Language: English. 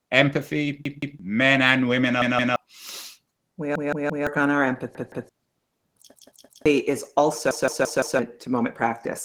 empathy, men and women alike? We all need to work on our empathy. Empathy is also a moment to moment practice